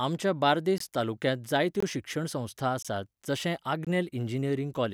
आमच्या बार्देस तालुक्यांत जायत्यो शिक्षण संस्था आसात, जशें आग्नेल इंजिनीयरींग कॉलेज.